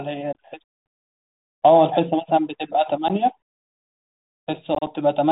على العيال الحصه اه الحصه مثلا بتبقى 8 بس اه بتبقى 8